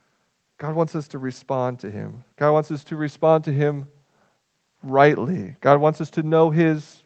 God wants us to respond to Him. God wants us to respond to Him rightly. God wants us to know His